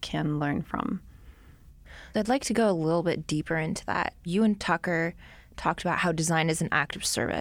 can learn from. I'd like to go a little bit deeper into that. You and Tucker talked about how design is an act of service.